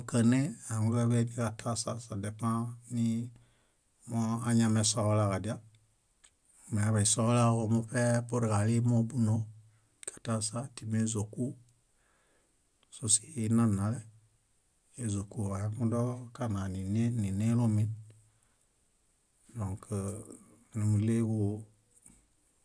mókane ahaŋuġaḃeġatasa sadepã nimoamesohulaġadia. Me aiḃanisohulaġomuṗe purġalimo búnoo, timi ézoku sósihi inanale. Ézoku ahaŋudokana nínelo min. Dõk númuɭeġu